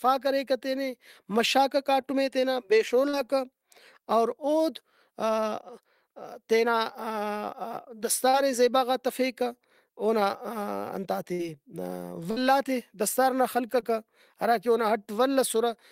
کریکہ تینے مشاکہ کاٹمے تینا بےشولاکہ اور اود تینا دستارے زیبا غا تفیکہ اونا انتاتے ولاتے دستار نا خلککہ ہرا کہ اونا اٹ ول اسرہ